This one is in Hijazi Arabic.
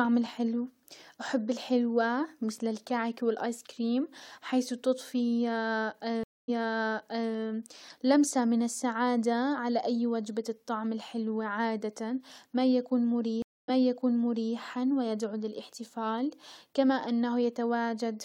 الحلو. احب الحلوة مسل الكعك والايس كريم حيس تضفي لمسة من السعادة على اي وجبة. الطعم الحلوة عادة ما يكون مريحا ويدعو للاحتفال، كما انه يتواجد